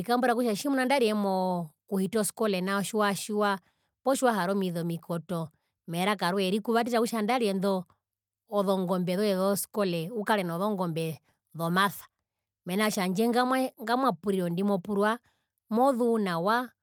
mbikambura kutja andarire mokuhita oskole nao tjiwatjiwa poo tjiwahara omize omikoto meraka rwee rikuvatera kutja andarire indo zongombe zoye zoskole ukare nozongombe zomasa mena rokutja handje ngamwa ngamwa epuriro ndimopurwa mozuu nawa